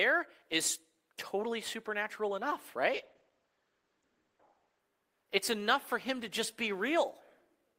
there is totally supernatural enough, right? It's enough for him to just be real.